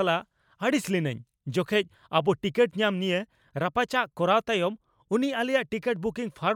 ᱥᱟᱞᱟᱜ ᱟᱹᱲᱤᱥ ᱞᱤᱱᱟᱹᱧ ᱡᱚᱠᱷᱮᱡ ᱚᱵᱚ ᱴᱤᱠᱤᱴ ᱧᱟᱢ ᱱᱤᱭᱮ ᱨᱟᱯᱟᱪᱟᱜ ᱠᱚᱨᱟᱣ ᱛᱟᱭᱚᱢ ᱩᱱᱤ ᱟᱞᱮᱭᱟᱜ ᱴᱤᱠᱤᱴ ᱵᱩᱠᱤᱝ ᱯᱷᱚᱨᱢ